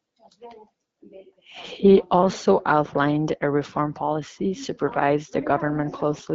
He also outlined a reform policy, supervised the government closely,